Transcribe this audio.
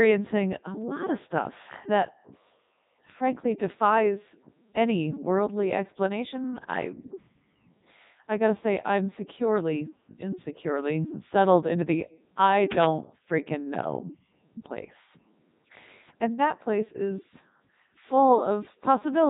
experiencing a lot of stuff that frankly defies any worldly explanation, I I got to say I'm securely insecurely settled into the I don't freaking know place. And that place is full of possibilities.